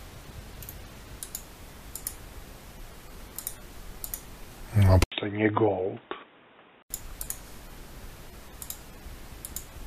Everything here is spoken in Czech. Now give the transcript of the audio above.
No a poslední je gold.